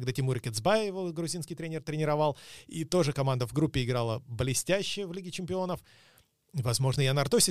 когда Тимур Кецбай, его грузинский тренер, тренировал, и тоже команда в группе играла блестяще в Лиге Чемпионов. Возможно, я на Артосе